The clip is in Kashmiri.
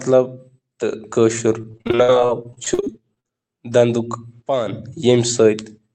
مطلب چُھ دنٛدن